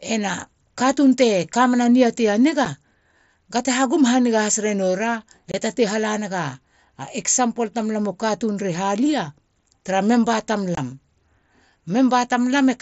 ena katun te kamena na te hagum haniga has ranoura. lie tate hala nega. lia tate hala nega example tara lam u katun ri halia tara member tara lam. Member tara lam e